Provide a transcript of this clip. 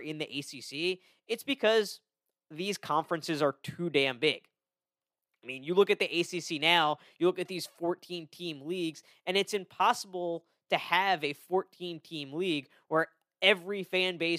in the ACC, it's because these conferences are too damn big. I mean, you look at the ACC now, you look at these 14 team leagues, and it's impossible to have a 14 team league where every fan base